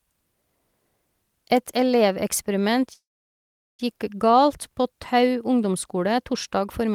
Et eleveksperiment gikk galt på Tau ungdomsskole torsdag